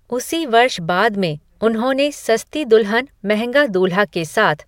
उसी वर्ष बाद में, उन्होंने सस्ती दुल्हन महँगा दुल्हा के साथ